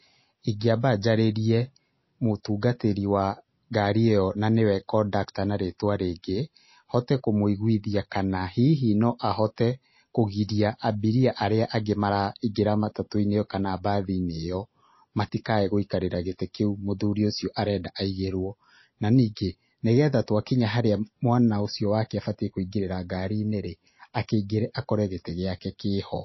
ingĩamba njarĩrie mũtungatĩri wa ngari ĩyo na niwe kondakta na rĩtwa rĩngĩ hote kũmũigũithia kana hihi no ahote kũgiria ambiria arĩa angĩ maraingĩra matatũinĩ kana mbathinĩ ĩyo matikae gũikarĩra gĩtĩ kĩu mũthũri ũcio arenda aigĩrwo, na ningĩ twakinya harĩa mwana ũcio wake akũingagĩrĩra ngarinĩ akĩingĩre akore gĩtĩ gĩake kĩho